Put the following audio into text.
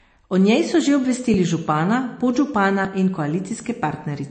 O njej so že obvestili župana, podžupana in koalicijske partnerice.